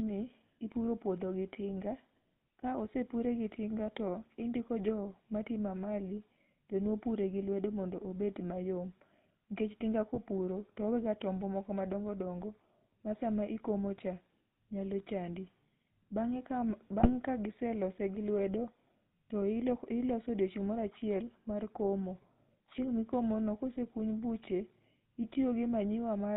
timne, ipuro puodho gi tinga, ka osepure gi tinga to indiko jomatimo amali to nuo pure gi lwedo mondo obed mayom nkech tinga kopuro owega tombo moko madongodongo ma sama ikomo cha nyalo chandi. Bang'e ka giselose gi lwedo to iloso odiechieng' moro achiel mar komo, chieng' mikomo no, kosekuny buche, itiyo gi manyiwa mar